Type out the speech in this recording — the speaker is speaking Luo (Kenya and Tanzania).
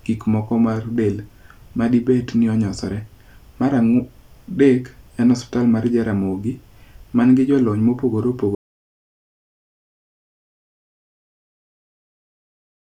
gik moko mar del ma dibed ni onyosore. Mar adek en osiptal mar Jaramogi man gi jolony mopogore opogore